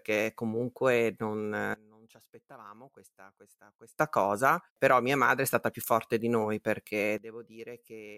perché comunque non, non ci aspettavamo questa, questa, questa, cosa, però mia madre è stata più forte di noi perché devo dire che